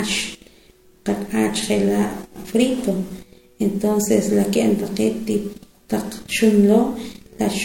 qak'ach je' laa' frito entonces la ka'ab' taqee' tipo xun loo'